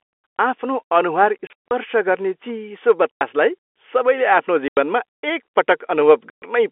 आफ्नो अनुहार स्पर्श गर्ने चिसो बतासलाई सबैले आफ्नो जीवनमा एकपटक अनुभव गर्नैपर्छ।